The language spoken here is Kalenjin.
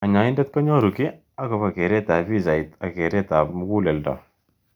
Kanyoindet konyoru ki akobo keret ab pichait ak keret ab mukuleldo.